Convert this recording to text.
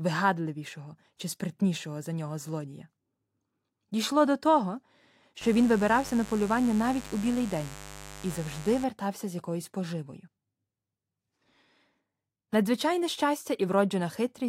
вигадливішого чи спритнішого за нього злодія. Дійшло до того, що він вибирався на полювання навіть у білий день і завжди вертався з якоюсь поживою. Надзвичайне щастя і вроджена хитрість